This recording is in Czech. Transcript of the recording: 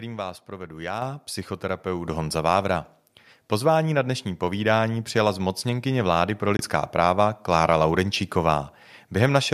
kterým vás provedu já, psychoterapeut Honza Vávra. Pozvání na dnešní povídání přijala zmocněnkyně vlády pro lidská práva Klára Laurenčíková. Během našeho